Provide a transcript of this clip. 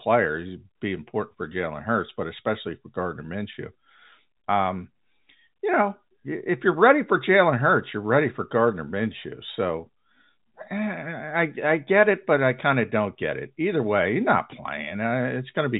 player. He'd be important for Jalen Hurts, but especially for Gardner Minshew. Um, you know, if you're ready for Jalen Hurts, you're ready for Gardner Minshew. So I, I get it, but I kind of don't get it. Either way, you're not playing. Uh, it's going to be